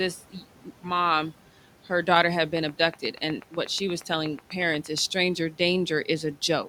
this mom, her daughter had been abducted, and what she was telling parents is stranger danger is a joke,